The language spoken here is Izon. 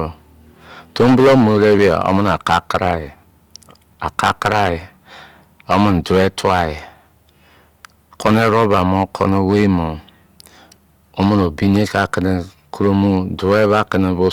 Tomu bulou mu de bia, womini aka kara yi. Aka kara yi. Womini durvei tua yi kone erewou boru-mo, kone oweii mo. Womini obine ki akini koro mo. Duwei ba akini bo